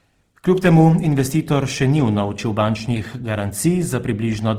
Kljub temu investitor še ni unovčil bančnih garancij za približno